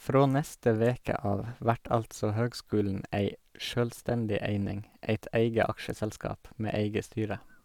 Frå neste veke av vert altså høgskulen ei sjølvstendig eining, eit eige aksjeselskap med eige styre.